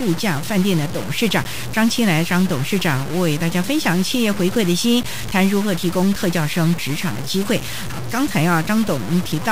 度假饭店的董事长张青来张董事长为大家分享企业回馈的心，谈如何提供特教生职场的机会。啊，刚才啊，张董提到